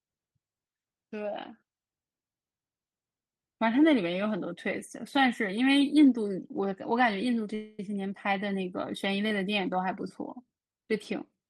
对，反正它那里面也有很多 twist，算是因为印度，我我感觉印度这些年拍的那个悬疑类的电影都还不错，就挺